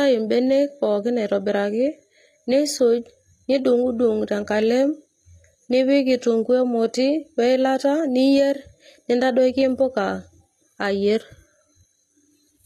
imbenek pookin aitobiraki niisuj nidung'udung' tenkalem nipik kitunguu emoti weilata niyierr nintadoiki impuka ayierr].